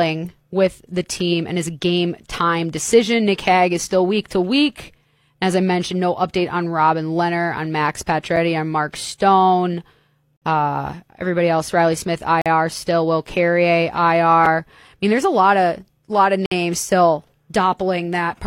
with the team and is a game time decision. Nick Hague is still week to week as I mentioned, no update on Robin Lehner, on Max Pacioretty, on Mark Stone. Uh, everybody else, Reilly Smith, IR, still Will Carrier, IR. I mean, there's a lot of lot of names still doppling that